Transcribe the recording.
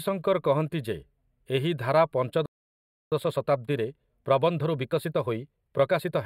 ଶଙ୍କର କହନ୍ତି ଯେ ଏହି ଧାରା ପଞ୍ଚଦଶ ଶତାବ୍ଦୀରେ 'ପ୍ରବନ୍ଧ'ରୁ ବିକଶିତ ହୋଇ ପ୍ରକାଶିତ